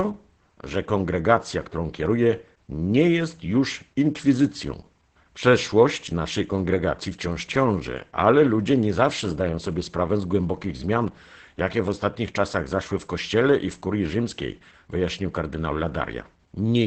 że kongregacja, którą kieruje, nie jest już inkwizycją, Przeszłość naszej kongregacji wciąż ciąży, ale ludzie nie zawsze zdają sobie sprawę z głębokich zmian, jakie w ostatnich czasach zaszły w Kościele i w kurii rzymskiej, wyjaśnił kardynał Ladaria. Nie